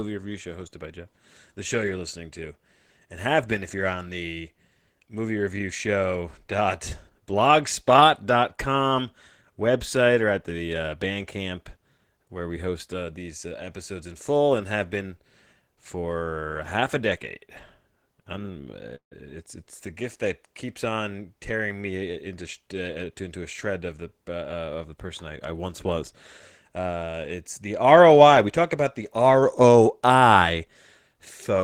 movie review show hosted by Jeff, the show you're listening to, and have been if you're on the movie review show dot blogspot.com website or at the uh, Bandcamp where we host uh, these uh, episodes in full and have been for half a decade uh, it's it's the gift that keeps on tearing me into sh- uh, into a shred of the uh, uh, of the person I, I once was. Uh, it's the ROI. We talk about the ROI, folks.